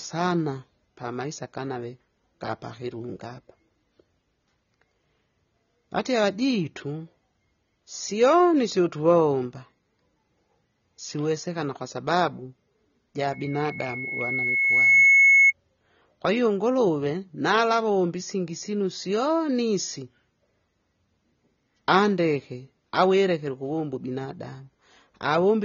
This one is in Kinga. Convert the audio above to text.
sana, pa maisa ganave, gapahilungapa. Ati ya vajitu, siyoni sutuvomba, siwesekana kwa sababu, ja binadamu wanawipuwale. Kwaiyo unguluvi, nalawumbi singi sinu syoni si, andehe, awirehele kuwumbu binadamu. awumbilu